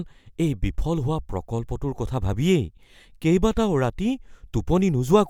এই বিফল হোৱা প্ৰকল্পটোৰ কথা ভাবিয়েই কেইবাটাও ৰাতি টোপনি নোযোৱাকৈ